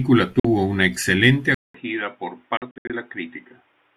película tuvo una excelente acogida por parte de la crítica.